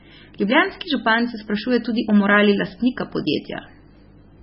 Ljubljanski župan se sprašuje tudi o morali lastnika podjetja.